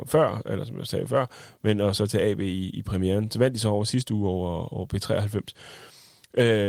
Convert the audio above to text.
om før, eller som jeg sagde før, men og så til AB i, i premieren. Så vandt de så over sidste uge over, over B93. Øh,